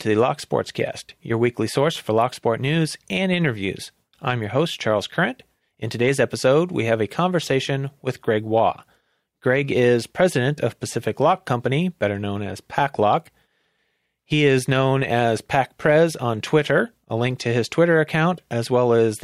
to the Lock Sportscast, your weekly source for Lock Sport news and interviews. I'm your host, Charles Current. In today's episode, we have a conversation with Greg Waugh. Greg is president of Pacific Lock Company, better known as PacLock. He is known as Pac Prez on Twitter. A link to his Twitter account, as well as